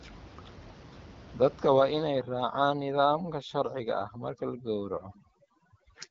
Dadku waa inay raacaan nidaamka sharciga ah marka la gowraco.